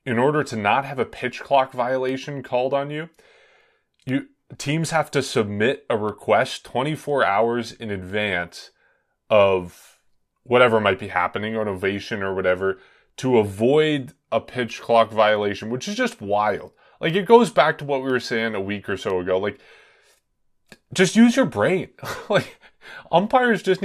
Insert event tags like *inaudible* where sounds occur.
in order to not have a pitch clock violation called on you, you teams have to submit a request 24 hours in advance of whatever might be happening, an ovation or whatever, to avoid a pitch clock violation, which is just wild. Like it goes back to what we were saying a week or so ago. Like just use your brain. *laughs* like umpires just